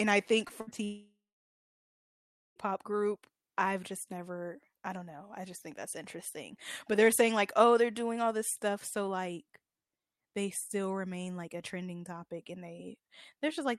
and i think for tmz K-pop group. I've just never I don't know. I just think that's interesting. But they're saying like, "Oh, they're doing all this stuff so like they still remain like a trending topic and they there's just like